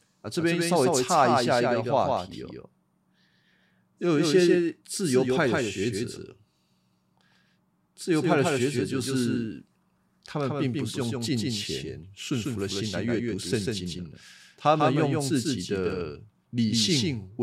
啊，这边稍微岔一下一个话题哦，又有一些自由派的学者，自由派的学者就是。他们并不是用金钱顺服的心来阅读圣经的，他们用自己的理性